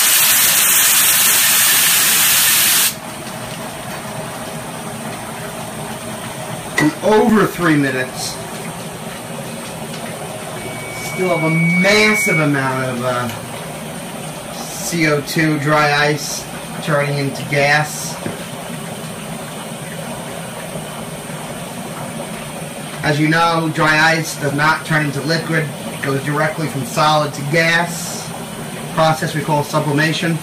In over three minutes, still have a massive amount of uh, CO2 dry ice turning into gas. As you know, dry ice does not turn into liquid. It goes directly from solid to gas. Process we call sublimation.